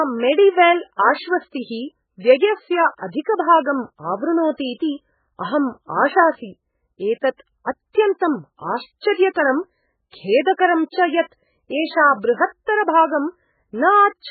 मेडीवेल् आश्वस्तिः व्ययस्य अधिकभागम् आवृणोतीति अहम् आशासि, एतत् अत्यन्तं आश्चर्यकरं खेदकरं च यत् एषा बृहत्तरभागं न